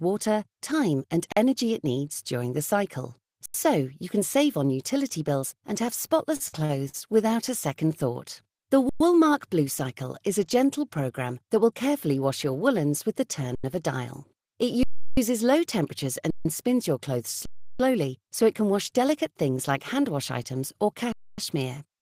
water, time, and energy it needs during the cycle. So you can save on utility bills and have spotless clothes without a second thought. The Woolmark Blue Cycle is a gentle program that will carefully wash your woolens with the turn of a dial. It uses low temperatures and spins your clothes slowly so it can wash delicate things like hand wash items or cashmere.